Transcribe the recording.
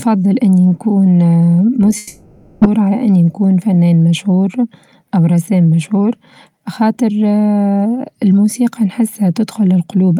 *نفظل أنى نكون موسيقار مشهور على إني نكون فنان مشهور أو رسام مشهور، خاطر اه الموسيقى نحسها تدخل القلوب